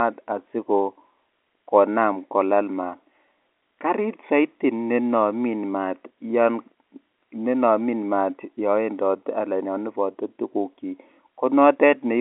maat asiko konaam kolal maat, karit soiti nenomin maat yoon wendote alaan yon ibote tukukyik konotet ne